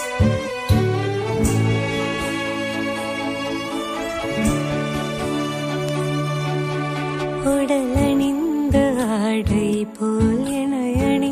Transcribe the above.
உடலணிந்து ஆடை போல் என